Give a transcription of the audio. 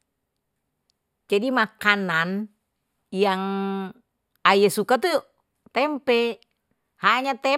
Jadi makanan yang aye suka tuh tempe, hanya